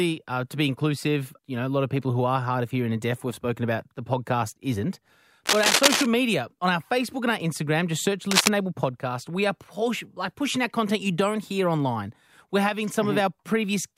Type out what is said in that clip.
uh, to be inclusive, you know, a lot of people who are hard of hearing and deaf, we've spoken about, the podcast isn't. But our social media, on our Facebook and our Instagram, just search Listenable Podcast. We are push, like pushing out content you don't hear online. We're having some mm-hmm. of our previous